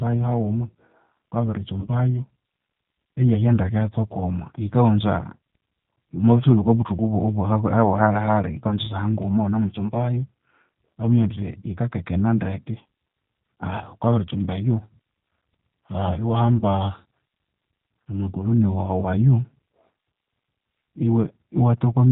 hawuma neryu wabiritsumbayu, iyahya ndeke iyatokoma. Yikawunza wamabya isiwuli okwabuthuku bwa hali hali yikawunza esyasaha nguma iwunemutsumbayo iwaminya wuthi yikakekena ndeke. wukabya wabiritsumba eyo iwahamba amakoloni wawu ayo iwa- iwatokomya